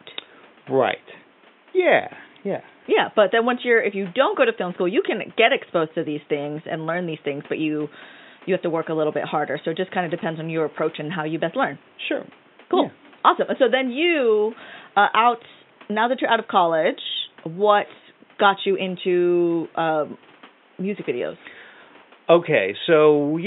out. Right. Yeah. Yeah. Yeah, but then once you're if you don't go to film school, you can get exposed to these things and learn these things, but you you have to work a little bit harder. So it just kind of depends on your approach and how you best learn. Sure. Cool. Yeah. Awesome. So then you uh, out now that you're out of college, what got you into um, music videos? Okay, so